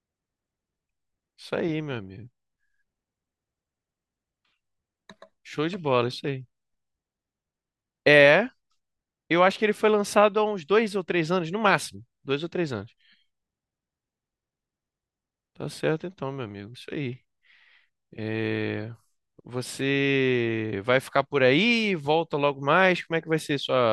Isso aí, meu amigo. Show de bola, isso aí. É, eu acho que ele foi lançado há uns dois ou três anos, no máximo. Dois ou três anos. Tá certo então, meu amigo. Isso aí. É... Você vai ficar por aí? Volta logo mais? Como é que vai ser sua,